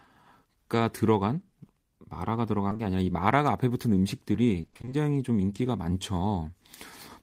들어간 마라가 들어간 게 아니라 이 마라가 앞에 붙은 음식들이 굉장히 좀 인기가 많죠.